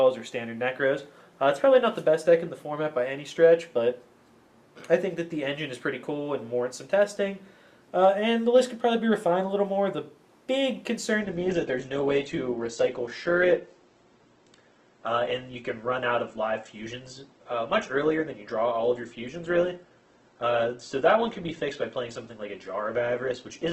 or standard Nekroz. Uh, it's probably not the best deck in the format by any stretch, but I think that the engine is pretty cool and warrants some testing. Uh, and the list could probably be refined a little more. The big concern to me is that there's no way to recycle Shurit. Uh, and you can run out of live fusions uh, much earlier than you draw all of your fusions, really. Uh, so that one can be fixed by playing something like a Jar of Avarice, which